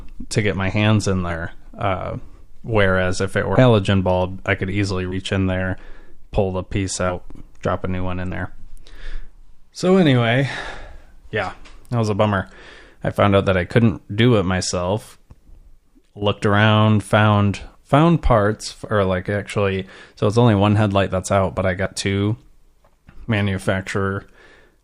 to get my hands in there. Uh, Whereas if it were halogen bulb, I could easily reach in there, pull the piece out, drop a new one in there. So, anyway, yeah, that was a bummer. I found out that I couldn't do it myself. Looked around, found found parts or like actually so it's only one headlight that's out, but I got two manufacturer